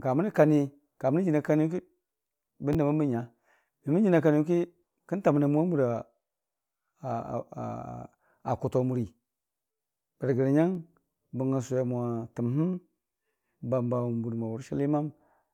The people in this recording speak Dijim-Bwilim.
kamənə kani kaməna jəna kaniyʊki bən dəmən bən nya, me mənə jəna kaniyʊki kən tamən na n'mwe aa kʊti murii bəri gərə nyang bəngəng sʊwe motəmhəm bamba n'bərɨ mour sheliimam